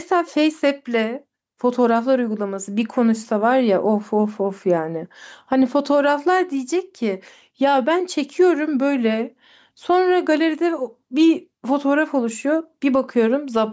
mesela FaceApp'le fotoğraflar uygulaması bir konuşsa var ya of of of yani. Hani fotoğraflar diyecek ki ya ben çekiyorum böyle. Sonra galeride o- bir fotoğraf oluşuyor. Bir bakıyorum